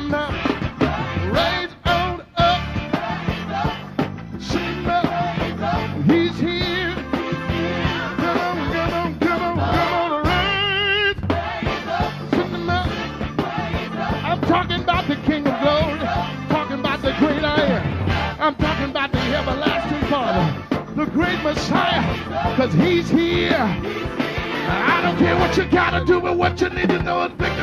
Cause he's here. I don't care what you gotta do, but what you need to know is victory.